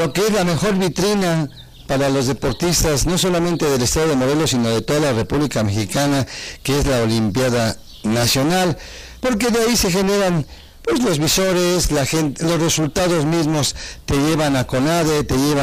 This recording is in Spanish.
lo que es la mejor vitrina para los deportistas, no solamente del estado de Morelos, sino de toda la República Mexicana, que es la Olimpiada Nacional, porque de ahí se generan pues los visores, la gente, los resultados mismos te llevan a CONADE, te llevan